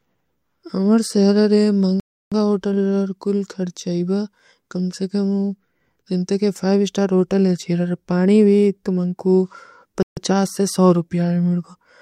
ଅମର ସହରାରେ, ମହଁଗା ହୋଟଲ ରାର କୁଲ ଖର୍ଚ ଆଈବା, କମ ସେ କମ ଜିନତେ କେ ଫାଇବ ସ୍ଟାର ହୋଟଲ ହୈ ଚୀରାର, ପାଣୀ ଭୀ ତୁମ୍ହାଂକୂ ପଚାସ ସେ ସୌ ରୁପୀ ଆଈବା। ଅମର